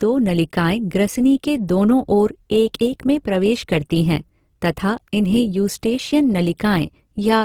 दो नलिकाएं ग्रसनी के दोनों ओर एक एक में प्रवेश करती हैं तथा इन्हें यॅस्टेशियन नलिकाएं या